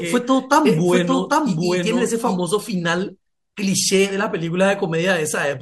eh, fue todo tan bueno y, y tienen ese famoso final cliché de la película de comedia de esa